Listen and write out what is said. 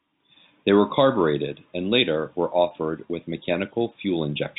They were carbureted and later were offered with mechanical fuel injection.